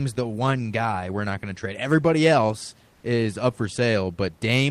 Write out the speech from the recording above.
the one guy we're not going to trade. Everybody else is up for sale, but Dame,